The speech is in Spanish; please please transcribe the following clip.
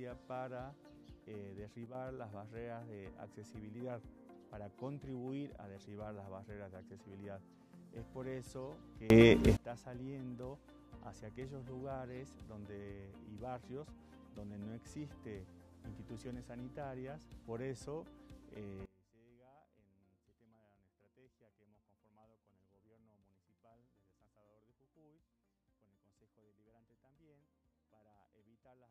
para eh, derribar las barreras de accesibilidad, para contribuir a derribar las barreras de accesibilidad. Es por eso que está saliendo hacia aquellos lugares donde, y barrios donde no existe instituciones sanitarias, por eso llega eh, en sistema de una estrategia que hemos conformado con el gobierno municipal desde San Salvador de Jujuy, con el Consejo Deliberante también, para evitar las